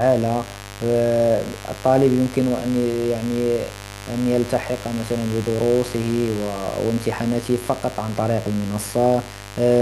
فعالة آه، الطالب يمكن أن ي- يعني أن يلتحق مثلا بدروسه و- وامتحاناته فقط عن طريق المنصة آه،